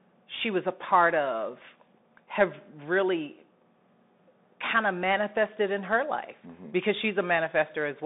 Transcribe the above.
she was a part of have really kind of manifested in her life mm-hmm. because she's a manifester as